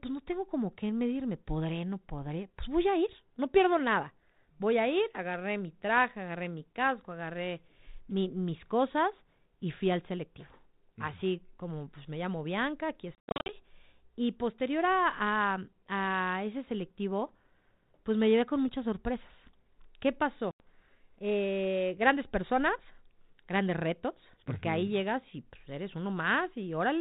pues no tengo como que medirme, podré, no podré, pues voy a ir, no pierdo nada. Voy a ir, agarré mi traje, agarré mi casco, agarré mis cosas y fui al selectivo. Así como, pues me llamo Bianca, aquí estoy. Y posterior a, ese selectivo, pues me llevé con muchas sorpresas. ¿Qué pasó? Eh, grandes personas, grandes retos, porque ahí llegas y pues, eres uno más y órale